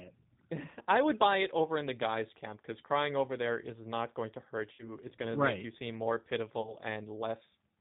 it. I would buy it over in the guys camp cuz crying over there is not going to hurt you. It's going right. to make you seem more pitiful and less